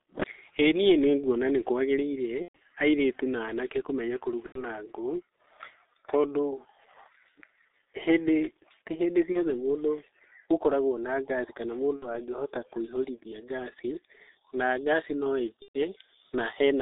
Ĩ niĩ nĩngwona nĩ kwagĩrĩire airĩtu na anake kũmenya kũruga na ngũ. Tondũ ti hĩndĩ ciothe mũndũ ũkoragwo na ngaci kana mũndũ angĩhota kũihũrithia ngaci. Na ngaci no ĩthire na hena